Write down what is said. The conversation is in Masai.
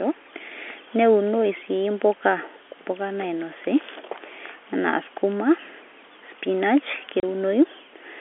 neunoyu si impuka nainosi ena sukuma, spinach ,keunoyu